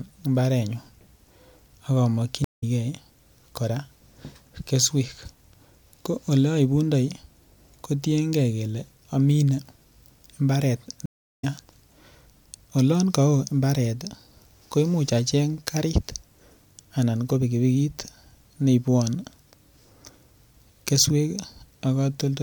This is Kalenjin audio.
imbarenyun ak amokchinikei ii kora keswek, ko oleaibundoi kotienkei kele amine mbaret tian, olon ka oo mbaret ii ko imuch acheng garit anan ko pikipikit neibwon ii keswek ii ak